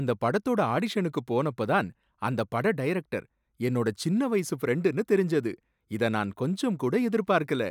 அந்த படத்தோட ஆடிஷனுக்கு போனப்ப தான் அந்த பட டைரக்டர் என்னோட சின்ன வயசு ஃப்ரெண்டுனு தெரிஞ்சது, இத நான் கொஞ்சம் கூட எதிர்ப்பார்க்கல.